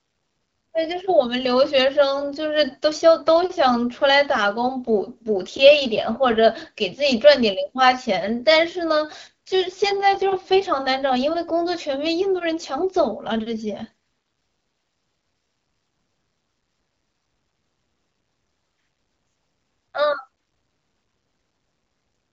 对，就是我们留学生，就是都想都想出来打工补补贴一点，或者给自己赚点零花钱。但是呢，就是现在就是非常难找，因为工作全被印度人抢走了这些。嗯，